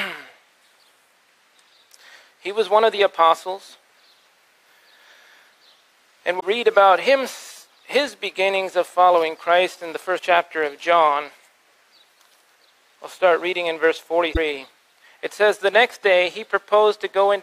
was one of the apostles. And read about him, his beginnings of following Christ in the first chapter of John. I'll start reading in verse 43. It says, The next day he proposed to go into